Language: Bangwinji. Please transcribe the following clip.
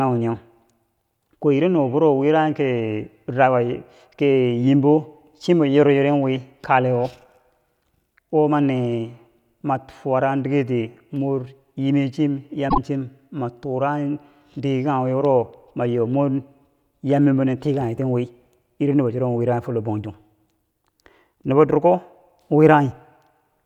na wonyeu akwai irin nubo buro wiranghi ki rayuwa ki yimbo chimbo yoryore wi kalewo, wo ma nee ma furang digerti mor yimem chim, yam chim ma turanghi dige kanghe wii wuro ma yoo mor yam min bo nin tikangye tiye wii irin nubo churo wiranghi fo logbangjong nubo durko wiranghi.